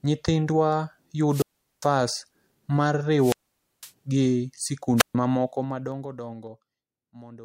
,nyithindwa yudo nafas mar gi sikunde moko madongo dongo mondo